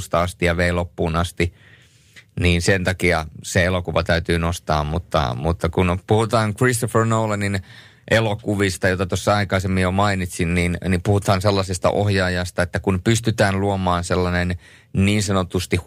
alusta asti ja vei loppuun asti, niin sen takia se elokuva täytyy nostaa. Mutta, mutta kun puhutaan Christopher Nolanin elokuvista, jota tuossa aikaisemmin jo mainitsin, niin, niin puhutaan sellaisesta ohjaajasta, että kun pystytään luomaan sellainen niin sanotusti